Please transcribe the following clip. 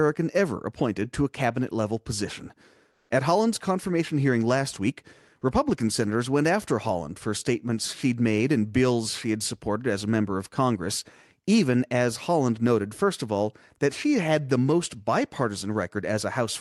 American ever appointed to a cabinet level position. At Haaland's confirmation hearing last week, Republican senators went after Haaland for statements she'd made and bills she had supported as a member of Congress, even as Haaland noted, first of all, that she had the most bipartisan record as a House